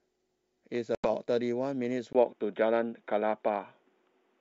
It's about thirty one minutes' Walk to Jalan Klapa